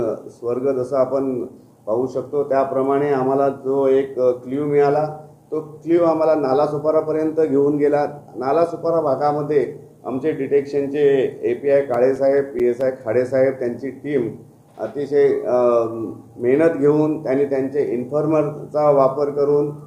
स्वर्ग जसा आपण पाहू शकतो त्याप्रमाणे आम्हाला जो एक क्ल्यू मिळाला तो क्ल्यू आम्हाला नालासुपारापर्यंत घेऊन गेला नालासुपारा भागामध्ये आमचे डिटेक्शनचे ए पी आय काळेसाहेब पी एस आय खाडेसाहेब त्यांची टीम अतिशय मेहनत घेऊन त्यांनी त्यांचे इन्फॉर्मरचा वापर करून